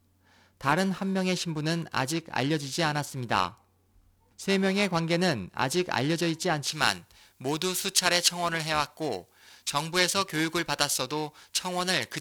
다른 한 명의 신분은 아직 알려지지 않았습니다. 세 명의 관계는 아직 알려져 있지 않지만 모두 수차례 청원을 해왔고 정부에서 교육을 받았어도 청원을